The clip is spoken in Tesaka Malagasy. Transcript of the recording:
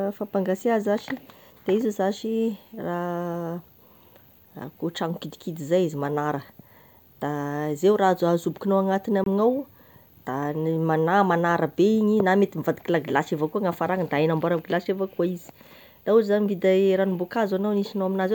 fampangatsia zashy, de iza zashy raha akoa tragno kidikidy zay izy magnara, da ze raha zey azobokagnao agnatigny amignao da mana- magnara be igny na mety mivadiky la glace avao koa gn'hiafaragny da hay hagnamboara glace avao koa izy, da hoy zany zeigny hinday ragnomboankazo hindesignao amignazy